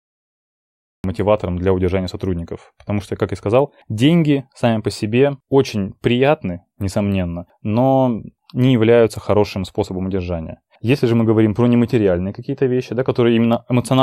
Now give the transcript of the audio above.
мотиватором для удержания сотрудников. Потому что, как я сказал, деньги сами по себе очень приятны, несомненно, но не являются хорошим способом удержания. Если же мы говорим про нематериальные какие-то вещи, да, которые именно эмоциональную